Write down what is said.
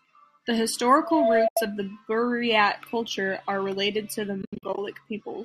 The historical roots of the Buryat culture are related to the Mongolic peoples.